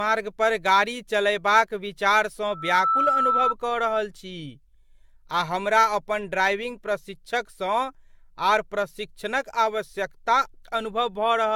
पर गाड़ी चलयबाक विचारसँ व्याकुल अनुभव कऽ रहल छी, आ हमरा अपन ड्राइविंग प्रशिक्षकसँ आर प्रशिक्षणक आवश्यकता अनुभव भऽ